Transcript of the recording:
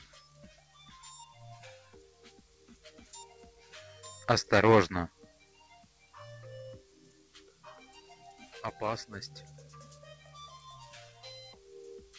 Осторожно. Опасность.